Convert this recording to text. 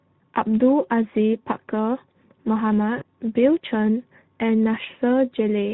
Abdul Aziz Pakkeer Mohamed Bill Chen and Nasir Jalil